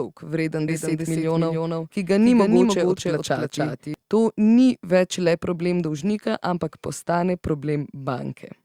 dolg, vreden deset milijonov, ki ga ni mogoče odplačati, to ni več le problem dolžnika, ampak postane problem banke.